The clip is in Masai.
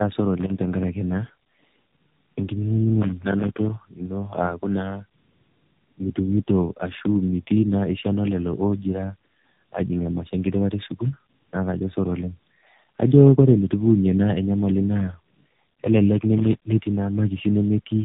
naa sore oleng tenkaraki naa engunyguny nainoto ino ajo naa mitumito ashu mitii naa esiana olelo ogira ajing emasho enkidipata e sukuul, naa kajo sore oleng. Kajo ore enetupukunye naa enyamali naa kelelek netii naa imakisi nemetii